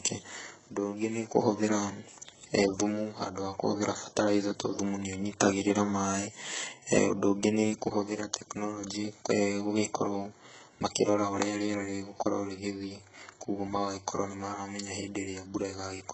wake, ũndũ ũngĩ nĩ kũhũthĩra thumu handũ ha kũhũthĩra bataraitha tondũ thumu nĩũnyitagĩrĩra maĩ, ũndũ ũngĩ nĩ kũhũthĩra tekinoronjĩ gũgĩkorwo makĩrora ũrĩa rĩera rĩgũkorwo rĩgĩthiĩ, koguo magagĩkorwo nĩ maramenya hĩndĩ ĩrĩa mbura ĩgagĩkorwo